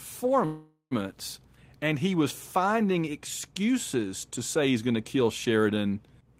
performance. And he was finding excuses to say he's going to kill Sheridan